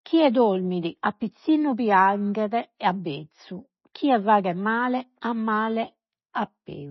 Chie drommit a pizzinnu pianghet e a bezzu, chie faghet male a male a peus,